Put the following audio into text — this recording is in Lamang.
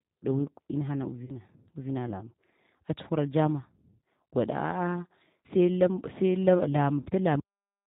ɗowi inahana uzina lamuŋ a tsuhural dzama gwaɗa a'a sai laŋb-laŋ sai laŋ sai lanuŋ vita lamuŋi